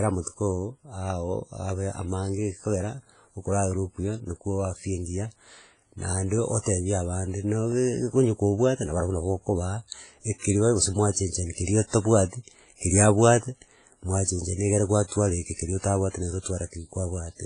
amatuko oo ago abe amange gekogera, okoragera okuya na kuwa efaya engiya naende otebia abande nayeee onye kobwate nabarabwo nabo okobaa ekeri bare gose mwachenchani keria otabwati keria abwate mwachenchani egere gwatwara eke kerio otabwate naye gotwara keria kwabwate